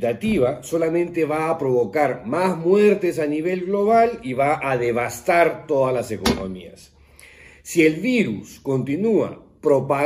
inequitativa solamente va a provocar más muertes a nivel global y va a devastar todas las economías. Si el virus continúa